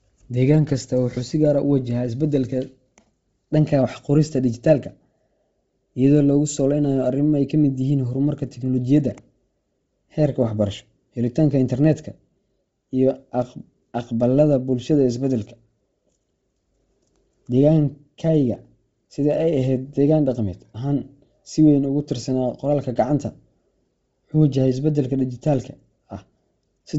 Deegaan kasta wuxuu si gaar ah u wajahaa isbeddelka dhanka wax qorista dhijitaalka ah iyadoo lagu saleynayo arrimo ay ka mid yihiin horumarka tiknoolajiyadda, heerka waxbarasho, helitaanka internetka, iyo aqbalaadda bulshada ee isbeddelka. Deegaankayga, sida ay ahayd deegaan dhaqameed ahaan si weyn ugu tiirsanaa qoraalka gacanta, wuxuu wajahay isbeddelka dhijitaalka ah si